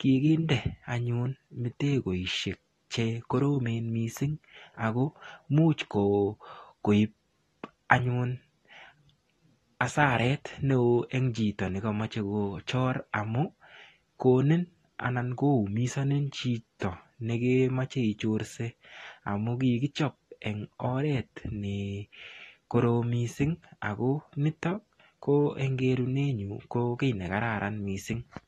kikinde anyun mtegoisiek chekoromen missing' ko much koib anyun hasarait neoo en chito nekomoche kochor amun konin anan koumisonin chito nekemoche ichorse amu kikichop en oret nekorom missing' ako niton ko en kerunet nyun ko kit nekararan missing'.